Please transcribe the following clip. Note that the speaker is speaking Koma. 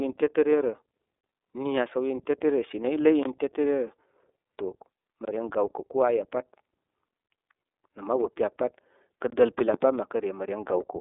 in tetə ryə rə, niya səw in tétə ryə rə. Sine i ləy in tétə ryə rə. To məren gawkə ko aya, pat, nə mabu piya pat. Kə dəl piya pat mə kə re, mə ren gawkə